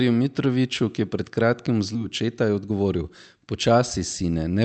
Mitroviću, ki je pred kratkim v očeta, je odgovoril: "Počasi, sine, ne